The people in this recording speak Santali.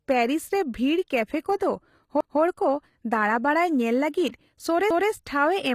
ᱯᱮᱨᱤᱥ ᱨᱮ ᱵᱷᱤᱲ ᱠᱮᱯᱷᱮ ᱠᱚᱫᱚ ᱦᱚᱲ ᱠᱚ ᱫᱟᱬᱟ ᱵᱟᱲᱟᱭ ᱧᱮᱞ ᱞᱟᱹᱜᱤᱫ ᱥᱚᱨᱮᱥ ᱴᱷᱟᱶᱮ